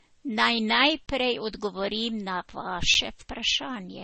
Naj najprej odgovorim na vaše vprašanje.